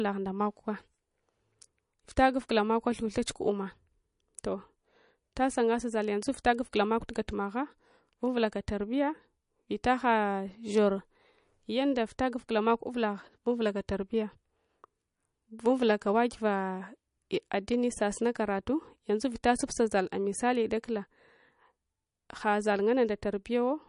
uvulagh nda makwa vlta gufgula makwa thuthach ummah toh’ vita sangasa zall yanzu vita gufgula makwatu galumagha vunvwaka tarbiya vita gha shar yanda vita gufgula makwa uvlagh unvulaka tarbiya vunvulaka wagiva addini sasuna karatu yanzu vita subsa zall misali dakulla ghazal nganna nda tarbiyawo